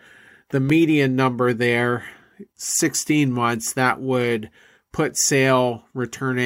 the median number there, 16 months, that would put Sale returning